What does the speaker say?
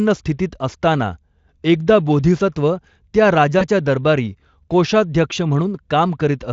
सुसंपन्नस्थितीत असताना एकदा बोधिसत्व त्या राजाच्या दरबारी कोषाध्यक्ष म्हणून काम करीत